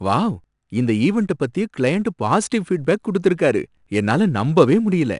Wow! இந்த ஈவென்ட்ட பத்தி கிளையன்ட் பாசிடிவ் ஃபீட்பேக் குடுத்திருக்காரு, என்னால நம்பவே முடியல.